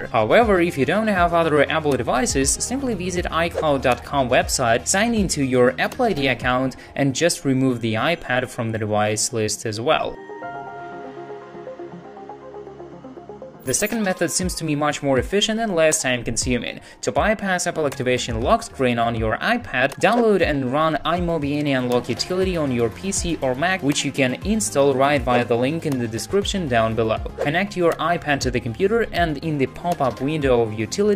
However, if you don't have other Apple devices, simply visit iCloud.com website, sign into your Apple ID account and just remove the iPad from the device list as well. The second method seems to me much more efficient and less time consuming. To bypass Apple Activation Lock screen on your iPad, download and run iMobini Unlock utility on your PC or Mac, which you can install right via the link in the description down below. Connect your iPad to the computer and in the pop-up window of utility,